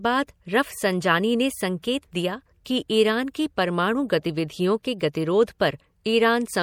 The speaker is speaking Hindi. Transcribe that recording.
बाद रफ़संजानी ने संकेत दिया कि ईरान की परमाणु गतिविधियों के गतिरोध पर ईरान